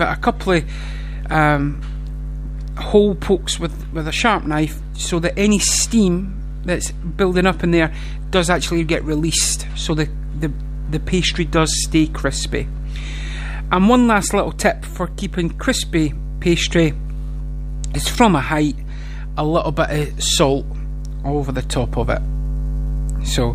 it a couple of um, hole pokes with, with a sharp knife so that any steam that's building up in there does actually get released so the, the, the pastry does stay crispy. And one last little tip for keeping crispy pastry is from a height a little bit of salt over the top of it. So,